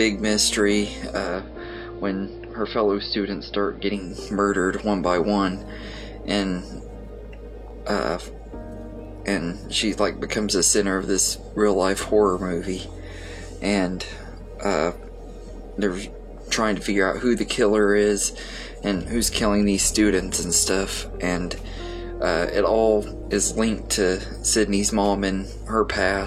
big mystery uh, when her fellow students start getting murdered one by one, and uh, and she like becomes the center of this real life horror movie, and uh, they're trying to figure out who the killer is and who's killing these students and stuff, and uh, it all is linked to Sidney's mom and her past